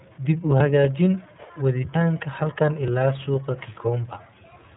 dib u hagaajin waditaanka halkan ilaa suuqa gigomba